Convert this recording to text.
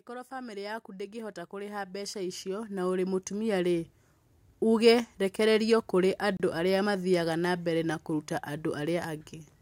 Angĩkorũo famĩlĩ yaku ndĩngĩhota kũrĩha mbeca icio, na ũrĩ mũtumia-rĩ, ũgũrekererio kũrĩ andũ arĩa mathiaga na mbere na kũruta andũ arĩa angĩ.